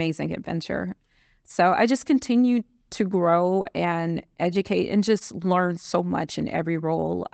amazing adventure. So I just continued to grow and educate and just learn so much in every role.